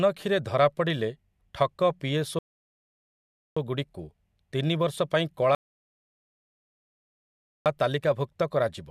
ତନଖିରେ ଧରାପଡ଼ିଲେ ଠକ ପି.ଏସ୍.ଓ.ଗୁଡ଼ିକୁ ତିନିବର୍ଷ ପାଇଁ କଳା ତାଲିକାଭୁକ୍ତ କରାଯିବ ।